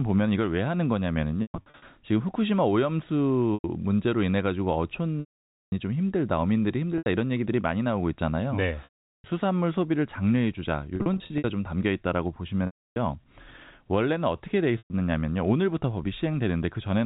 보면 이걸 왜 하는 거냐면은요. 지금 후쿠시마 오염수 문제로 인해 가지고 어촌에서 많이 좀 힘들다, 어민들이 힘들다 이런 얘기들이 많이 나오고 있잖아요. 네. 수산물 소비를 장려해 주자. 요런 취지가 좀 담겨 있다라고 보시면 되고요. 원래는 어떻게 돼 있었느냐면요. 오늘부터 법이 시행되는데 그 전에는